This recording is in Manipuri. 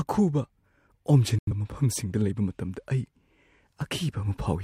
ꯑꯈꯨꯕ-ꯑꯣꯝꯖꯤꯟꯕ ꯃꯐꯝꯁꯤꯡꯗ ꯂꯩꯕ ꯃꯇꯝꯗ ꯑꯩ ꯑꯀꯤꯕ ꯑꯃ ꯐꯥꯎꯏ